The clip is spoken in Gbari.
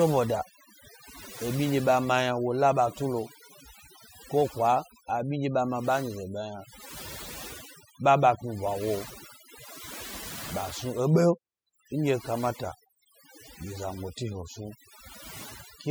soɓoda ebi nɗye ɓa ma yna wo la ɓa tu lo ko kwa abi nɗye ɓa ma ɓa enyize ɓe yna, ɓe yna, ɓa-ɓa tnuɓwa wo. Ba snu eɓe nɗye kamata zangoti he snu ke